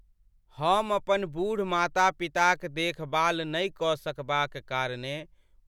हम अपन बूढ़ माता पिताक देखभाल नहि कऽ सकबाक कारणेँ